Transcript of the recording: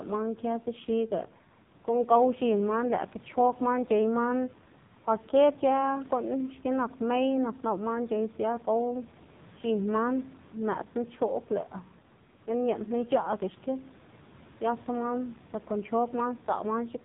lëꞌ mna kë zixiga guꞌn gow x̱in man lëꞌkga chog man c̲h̲ey man, kwalkier ic̲h̲ë guꞌn xki nak mey nak nap lëꞌ man c̲h̲ey gow x̱in man, mëꞌd knu choꞌb lëꞌ mginn yeꞌn knu ic̲h̲aꞌga xki siasa man ber kon chog man sdzaꞌ man